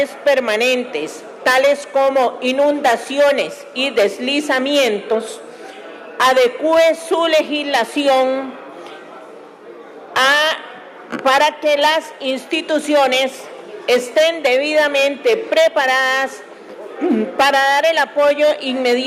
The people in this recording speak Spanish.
permanentes, tales como inundaciones y deslizamientos, adecue su legislación para que las instituciones estén debidamente preparadas para dar el apoyo